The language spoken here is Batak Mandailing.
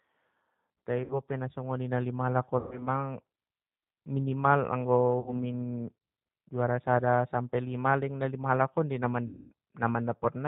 tai bope na songoni na lima halak on memang minimal anggo min juara sada sampe lima leng na lima halak on dei na mandapot